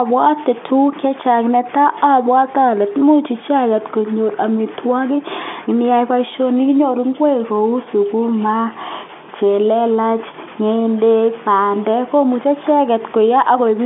abwate tuguk chechang, ne tai, abwate ale tuguchu icheket konyor boisionik, ngiyai boisioni inyoru ingwek kou sukuma chelelach, ngendek, bandek komuchei icheket koiyo akoip